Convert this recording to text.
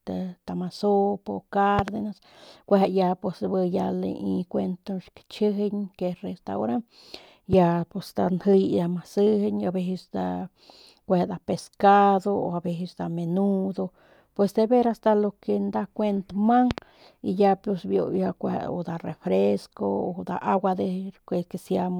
tamasopo o cardenas kueje pues bi ya lai pues kuent kachijiñ biu restauran ya pus nda njiy ya pus ama sijiñ o a veces nda kueje nda pescado a veces nda menudo o pues deveras lo que nda kuent nda mang y ya pus biu kueje o nda refresco o nda agua uaunque sea